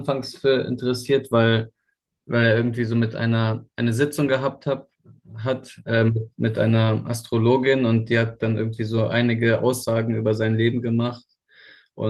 anfangs für interessiert, weil, weil er irgendwie so mit einer eine Sitzung gehabt hab, hat ähm, mit einer Astrologin und die hat dann irgendwie so einige Aussagen über sein Leben gemacht